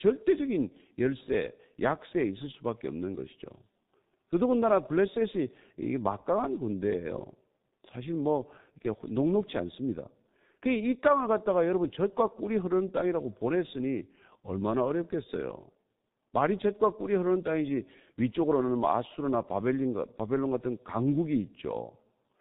절대적인 열세, 약세에 있을 수밖에 없는 것이죠. 더더군다나 블레셋이 이게 막강한 군대예요. 사실 뭐 이렇게 녹록지 않습니다. 그 이 땅을 갖다가 여러분 젖과 꿀이 흐르는 땅이라고 보냈으니 얼마나 어렵겠어요. 말이 젖과 꿀이 흐르는 땅이지 위쪽으로는 뭐 아수르나 바벨린가 바벨론 같은 강국이 있죠.